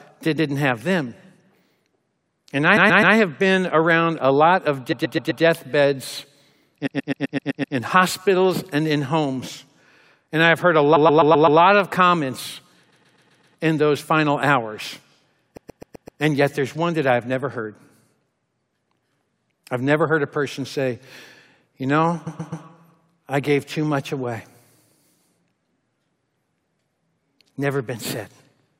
didn't have them. And I have been around a lot of deathbeds in hospitals and in homes. And I've heard a lot of comments in those final hours. And yet there's one that I've never heard. I've never heard a person say, you know, I gave too much away. Never been said.